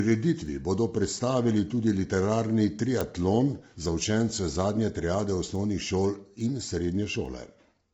prireditvi bodo predstavili tudi literarni triatlon za učence zadnje triade osnovnih šol in srednje šole.